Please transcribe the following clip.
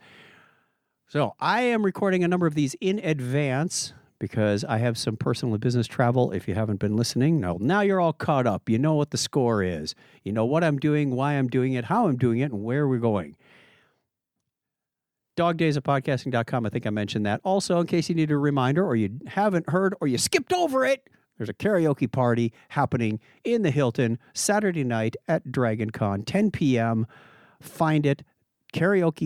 So I am recording a number of these in advance because I have some personal and business travel. If you haven't been listening, no, now you're all caught up. You know what the score is. You know what I'm doing, why I'm doing it, how I'm doing it, and where we're going. Days of podcasting.com. I think I mentioned that. Also, in case you need a reminder or you haven't heard or you skipped over it, there's a karaoke party happening in the Hilton Saturday night at DragonCon, 10 p.m. Find it karaoke